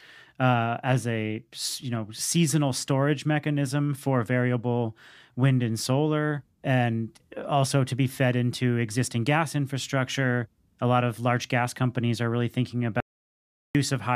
uh, as a you know seasonal storage mechanism for variable wind and solar and also to be fed into existing gas infrastructure. A lot of large gas companies are really thinking about use of